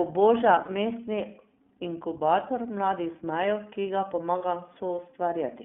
poboža Mestni inkubator Mladih zmajev, ki ga pomagam soustvarjati.